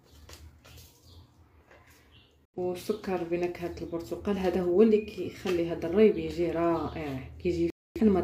والسكر بنكهه البرتقال هذا هو اللي كيخلي هذا الريب يجي رائع كيجي بحال